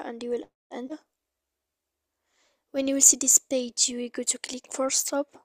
and you will enter. When you will see this page, you will go to click for stop.